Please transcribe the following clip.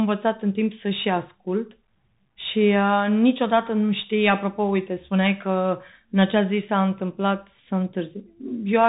învățat în timp să și ascult și uh, niciodată nu știi, apropo, uite, spuneai că în acea zi s-a întâmplat să întârzi. Eu